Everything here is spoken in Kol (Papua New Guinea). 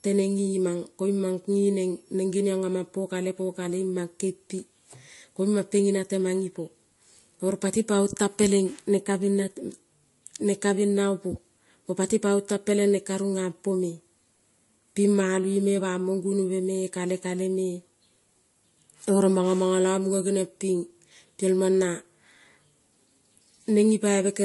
tenen neman koun man nenen, nengenion aman po kale po kai koin man pena teman ipo, oro pati paon tan pelen nen ka runa pome pin maloi bamon guonobe kale, kale me oro mono mono lo muno geniom pin mon na nen nipibe ten